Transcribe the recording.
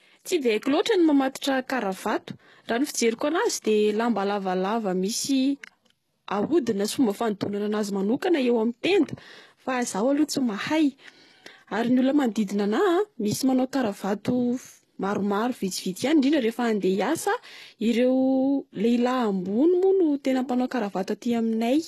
Tsy dia haiko loatra ny mamatotra karavato. Raha ny fijeriko anazy de lamba lavalava misyahodina sy misy fomba fanodonana anazy manokana eo amin'ny tenda, fa izaho aloha tsy mahay. Ary ny olona manodidina anà a misy manao karavato maromaro vitsivitsy ihany indrindra rehefa andeha hiasa ireo lehilahy ambony moa no tena manao karavato aty aminay.